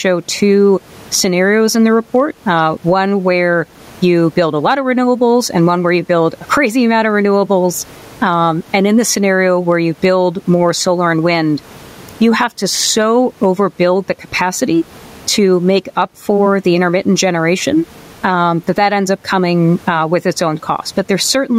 show two scenarios in the report uh, one where you build a lot of renewables, and one where you build a crazy amount of renewables. Um, and in the scenario where you build more solar and wind, you have to so overbuild the capacity to make up for the intermittent generation um, that that ends up coming uh, with its own cost. But there certainly